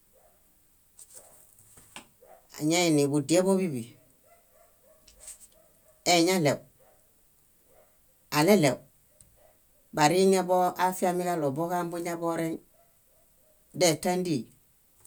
Añaiḃudieḃo bíḃi, eñaɭew, aleɭew, bariŋeḃo afiamiġaɭo boġambuñaḃoreŋ détandi,